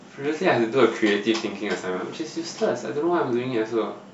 previously I had to do a creative thinking assignment which is useless I don't know why I am doing it also